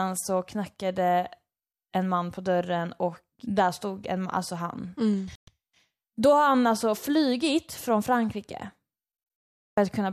så knackade en man på dörren och där stod en, alltså han. Mm. Då har han alltså flygit från Frankrike att kunna